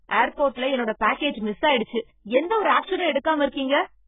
ஏர்போர்ட்ல என்னோட package miss ஆயிடுச்சு எந்த ஒரு ஆக்சனும் எடுக்காம இருக்கீங்க